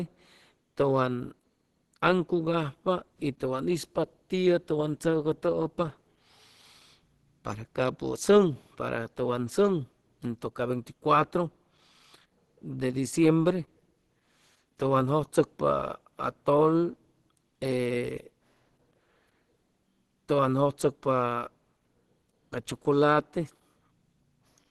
tʉwan aŋcugajpa y tʉwan ispa tiʉ tʉwan tzʉcʉtʉpa para capʉ sʉŋ para tʉwan sʉŋ entʉ ca venticuatero de diciembre tʉwan jʉjchʉcpa atol ee tʉwan jʉjchʉcpa ca chuculate,